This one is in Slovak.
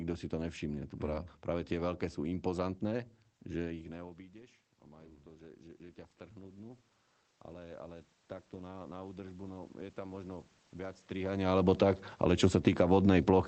si to nevšimne. To pra, mm. práve tie veľké sú impozantné, že ich neobídeš a majú mm. to, že, že, že ťa vtrhnú dnu, ale, ale takto na, na údržbu, no je tam možno viac strihania alebo tak, ale čo sa týka vodnej plochy,